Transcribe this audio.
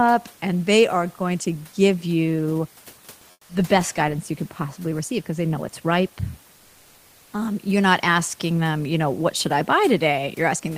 up and they are going to give you the best guidance you could possibly receive because they know it's ripe. Um, you're not asking them, you know, what should I buy today? You're asking